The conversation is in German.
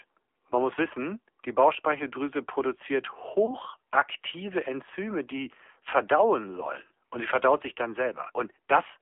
man muss wissen, die Bauchspeicheldrüse produziert hochaktive Enzyme, die verdauen sollen. Und sie verdaut sich dann selber. Und das